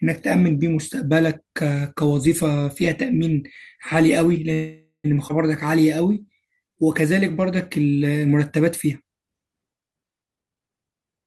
انك تامن بيه مستقبلك ك... كوظيفه فيها تامين عالي قوي لان مخاطرها برضك عاليه قوي وكذلك برضك المرتبات فيها